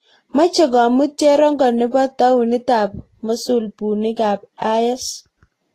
Meche komuut cherongo nebo tounit ab Mosul buunik ab IS